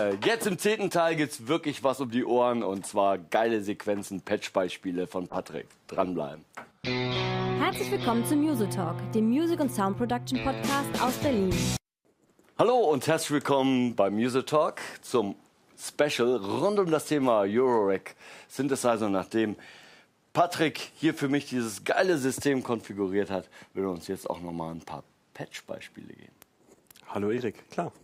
Jetzt im zehnten Teil geht's wirklich was um die Ohren und zwar geile Sequenzen, Patchbeispiele von Patrick. Dranbleiben. Herzlich willkommen zu Music Talk, dem Music und Sound Production Podcast aus Berlin. Hallo und herzlich willkommen bei Music Talk zum Special rund um das Thema Eurorack Synthesizer, nachdem Patrick hier für mich dieses geile System konfiguriert hat, will er uns jetzt auch nochmal ein paar Patch-Beispiele geben. Hallo Erik, klar.